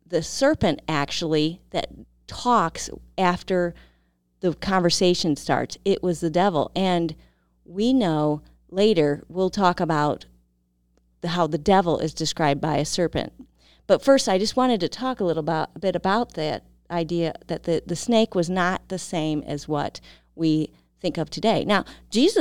the serpent actually that talks after the conversation starts, it was the devil. And we know later we'll talk about how the devil is described by a serpent. But first, I just wanted to talk a little about, a bit about that idea that the, the snake was not the same as what we think of today. Now, Jesus